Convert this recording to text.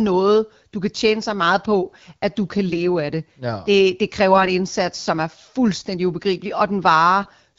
noget, du kan tjene så meget på, at du kan leve af det. Ja. det. Det kræver en indsats, som er fuldstændig ubegribelig, og den varer